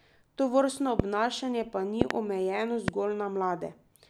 Tovrstno obnašanje pa ni omejeno zgolj na mlade.